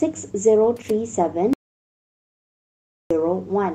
six zero three seven zero one